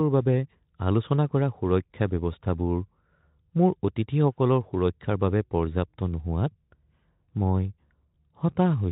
বাবে আলোচনা কৰা সুৰক্ষা ব্যৱস্থাবোৰ মোৰ অতিথিসকলৰ সুৰক্ষাৰ বাবে পৰ্যাপ্ত নোহোৱাত মই হতাশ